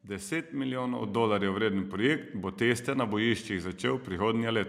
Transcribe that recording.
Deset milijonov dolarjev vreden projekt bo teste na bojiščih začel prihodnje